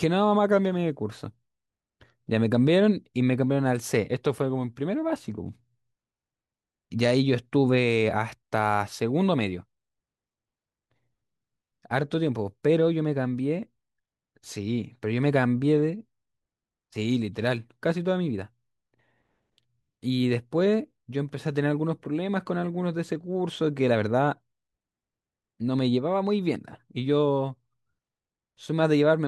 dije, no, mamá, cámbiame de curso. Ya me cambiaron y me cambiaron al C. Esto fue como en primero básico. Y ahí yo estuve hasta segundo medio, harto tiempo. Pero yo me cambié, sí, pero yo me cambié de, sí, literal, casi toda mi vida. Y después yo empecé a tener algunos problemas con algunos de ese curso que la verdad no me llevaba muy bien. ah. Y yo soy más de llevarme